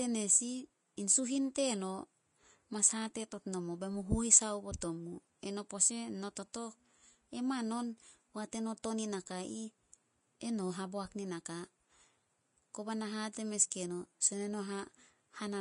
nesi suhin teno. Mas hate tot nomo be mu haobot omu. Eno pose, no totok, e manon poat eno to nin nakai ih, eno haboak nin naka. Kobe na hate mes gue no, son eno ha- hana